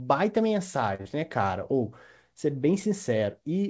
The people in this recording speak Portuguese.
baita mensagem, né, cara? Ou ser bem sincero. E